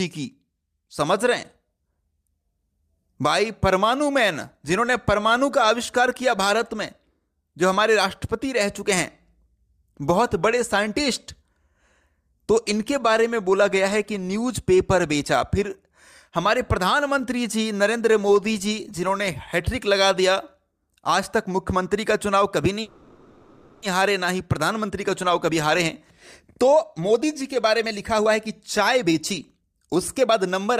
जी की समझ रहे हैं भाई परमाणु मैन जिन्होंने परमाणु का आविष्कार किया भारत में जो हमारे राष्ट्रपति रह चुके हैं बहुत बड़े साइंटिस्ट तो इनके बारे में बोला गया है कि न्यूज पेपर बेचा फिर हमारे प्रधानमंत्री जी नरेंद्र मोदी जी जिन्होंने हैट्रिक लगा दिया आज तक मुख्यमंत्री का चुनाव कभी नहीं हारे ना ही प्रधानमंत्री का चुनाव कभी हारे हैं तो मोदी जी के बारे में लिखा हुआ है कि चाय बेची उसके बाद नंबर